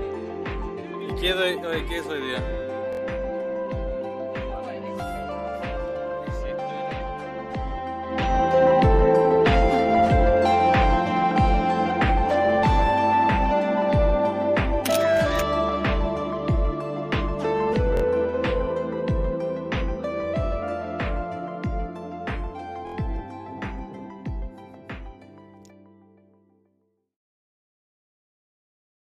¿Y qué, doy, oye, qué es hoy día?